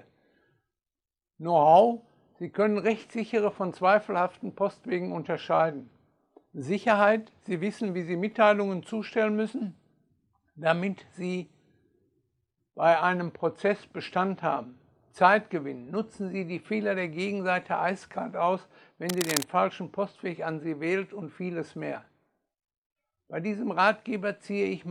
Know-how, Sie können rechtssichere von zweifelhaften Postwegen unterscheiden. Sicherheit, Sie wissen, wie Sie Mitteilungen zustellen müssen, damit Sie bei einem Prozess Bestand haben. Zeitgewinn. Nutzen Sie die Fehler der Gegenseite eiskalt aus, wenn sie den falschen Postweg an Sie wählt und vieles mehr. Bei diesem Ratgeber ziehe ich